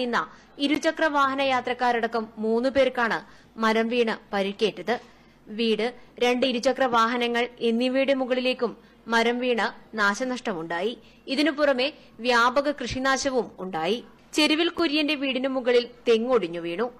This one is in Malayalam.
നിന്ന ഇരുചക്ര വാഹന യാത്രക്കാരടക്കം മൂന്നു പേർക്കാണ് മരം വീണ് പരിക്കേറ്റത് വീട് രണ്ട് ഇരുചക്ര വാഹനങ്ങൾ എന്നിവയുടെ മുകളിലേക്കും മരം വീണ നാശനഷ്ടമുണ്ടായി ഇതിനു പുറമെ വ്യാപക കൃഷിനാശവും ഉണ്ടായി ചെരുവിൽ കുര്യന്റെ വീടിനു മുകളിൽ തെങ്ങൊടിഞ്ഞു വീണു